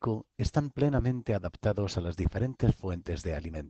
pico están plenamente adaptados a las diferentes fuentes de alimento.